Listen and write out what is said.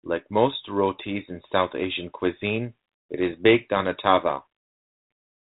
Like most rotis in South Asian cuisine, it is baked on a "tava".